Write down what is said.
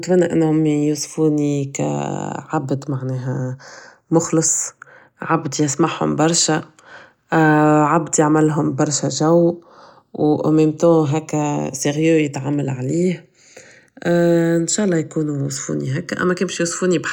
نتمنى انهم يوصفوني ك عبد معناها مخلص عبد يسمعهم برشا عبد يعملهم برشا جو و au même temps هكا sérieux يتعامل عليه ان شاء الله يكونو وصفوني هكدا اما بش يوصفوني